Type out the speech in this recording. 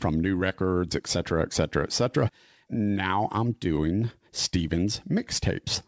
from new records, etc., etc., etc. Now I'm doing Steven's mixtapes.